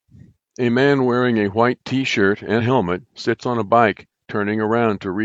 A man wearing a white tshirt and helmet sits on a bike turning around to